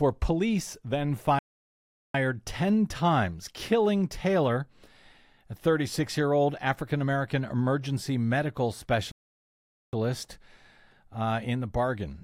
police then fired 10 times, killing Taylor, a 36 year old African American emergency medical specialist. Uh, in the bargain.